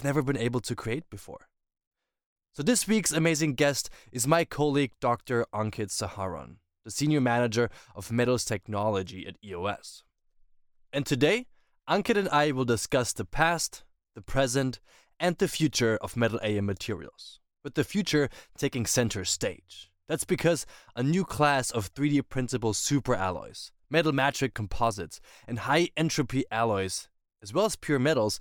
never been able to create before. So, this week's amazing guest is my colleague, Dr. Ankit Saharan, the senior manager of metals technology at EOS. And today, Ankit and I will discuss the past, the present, and the future of metal AM materials, with the future taking center stage. That's because a new class of 3D printable superalloys, metal matrix composites, and high entropy alloys as well as pure metals,